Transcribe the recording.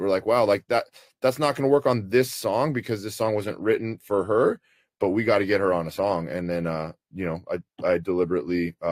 we're like, wow, like that that's not going to work on this song because this song wasn't written for her, but we got to get her on a song. And then uh, you know, I I deliberately uh,